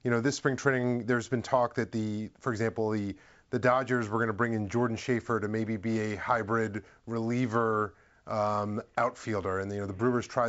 you know, this spring training there's been talk that the, for example, the the Dodgers were going to bring in Jordan Schafer to maybe be a hybrid reliever um, outfielder, and you know the Brewers tried